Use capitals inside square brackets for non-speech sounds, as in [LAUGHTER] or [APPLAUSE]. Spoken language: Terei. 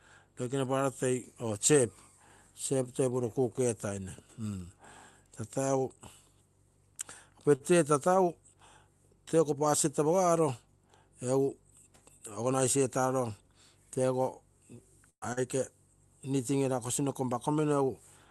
[UNINTELLIGIBLE] toiupuno cook etanei. birthday tata egu tee iko budget apagaro egu organize eetaro. teego aike need kompakomino